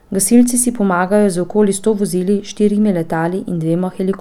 Gasilci si pomagajo z okoli sto vozili, štirimi letali in dvema